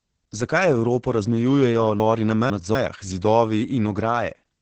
Zakaj Evropo razmejujejo nadzori na mejah, zidovi in ograje?